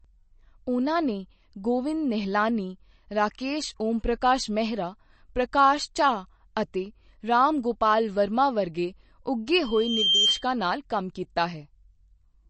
ਉਨ੍ਹਾਂ ਨੇ ਗੋਵਿੰਦ ਨਿਹਲਾਨੀ, ਰਾਕੇਸ਼ ਓਮਪ੍ਰਕਾਸ਼ ਮਹਿਰਾ, ਪ੍ਰਕਾਸ਼ ਝਾਅ ਅਤੇ ਰਾਮ ਗੋਪਾਲ ਵਰਮਾ ਵਰਗੇ ਉੱਘੇ ਹੋਏ ਨਿਰਦੇਸ਼ਕਾਂ ਨਾਲ ਕੰਮ ਕੀਤਾ ਹੈ।